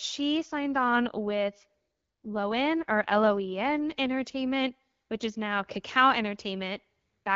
she signed on with Loen or L O E N Entertainment, which is now Kakao Entertainment, back